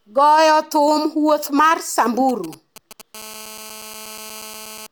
goyo thum wuoth mar samburu